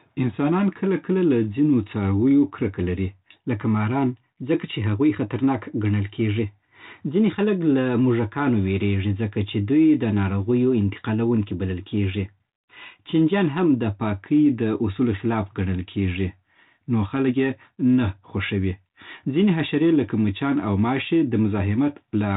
انسانان کله کله له ځینو څارويو کرکه لري، لکه ماران، ځکه چې هغوی خطرناک ګڼل کېږي. ځینې خلک له موږکانو وېرېږي، ځکه چې دوی د ناروغیو انتقالوونکي بلل کېږي. چینجیان هم د پاکۍ د اصولو خلاف ګڼل کېږي، نو خلک یې نه خوښوي. ځینې حشرې، لکه مچان او ماشي، د مزاحمت له